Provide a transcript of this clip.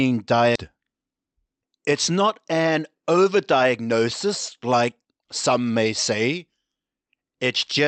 diagnosed. It's not an overdiagnosis, like some may say, it's just